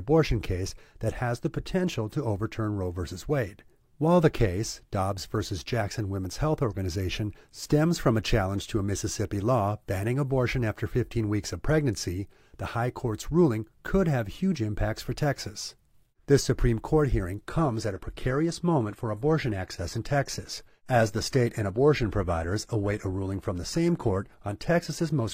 abortion case that has the potential to overturn Roe v. Wade. While the case, Dobbs v. Jackson Women's Health Organization, stems from a challenge to a Mississippi law banning abortion after 15 weeks of pregnancy, the High Court's ruling could have huge impacts for Texas. This Supreme Court hearing comes at a precarious moment for abortion access in Texas, as the state and abortion providers await a ruling from the same court on Texas's most